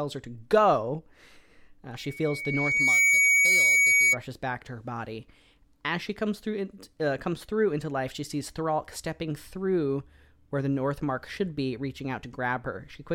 tells her to go, uh, she feels the North Mark has failed, so she rushes back to her body. As she comes through, in, uh, comes through into life, she sees Thralk stepping through where the North Mark should be, reaching out to grab her. She